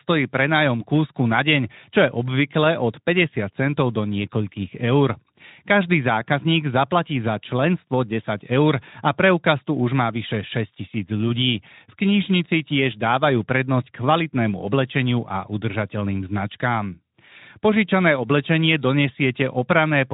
stojí prenájom kúsku na deň, čo je obvykle od 50 centov do niekoľkých eur. Každý zákazník zaplatí za členstvo 10 eur a preukaz tu už má vyše 6 tisíc ľudí. V knižnici tiež dávajú prednosť kvalitnému oblečeniu a udržateľným značkám. Požičané oblečenie donesiete oprané